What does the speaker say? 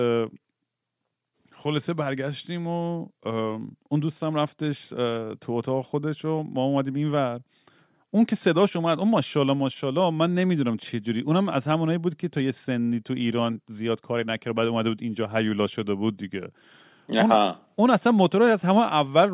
خلاصه برگشتیم و اون دوستم رفتش تو اتاق خودش و ما اومدیم اینور اون که صداش اومد اون ماشاءالله ماشاءالله من نمیدونم چه جوری اونم از همونایی بود که تا یه سنی تو ایران زیاد کاری نکرد بعد اومده بود اینجا هیولا شده بود دیگه اون, اون اصلا موتور از همه اول